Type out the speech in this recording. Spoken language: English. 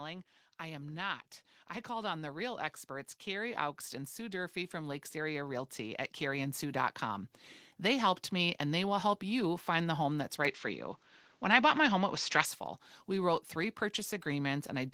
selling, I am not. I called on the real experts, Carrie Augst and Sue Durfee from Lakes Area Realty at carrieandsue.com. They helped me, and they will help you find the home that's right for you. When I bought my home, it was stressful. We wrote three purchase agreements, and I